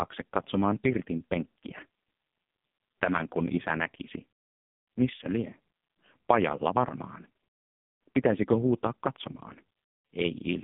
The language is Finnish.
taakse katsomaan Pirtin penkkiä. Tämän kun isä näkisi. Missä lie? Pajalla varmaan. Pitäisikö huutaa katsomaan? Ei